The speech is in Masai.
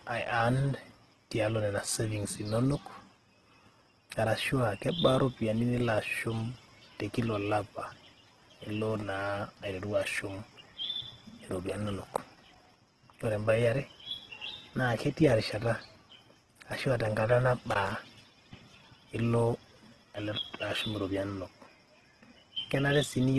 ae earn tialo nana savings inonok arashua kebaa iropiyiani nilo ashum te kila olapa ilo naa aiteru ashum iropiyiani inonok, ore embaye yiare naa ketia rishata ashua tenkata nabaa ilo ashum iropiyiani inonok kenare sii